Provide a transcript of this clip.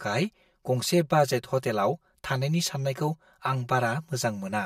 थाखाय गंसे बाजेट हटेलाव थानायनि साननायखौ आं बारा मोजां मोना।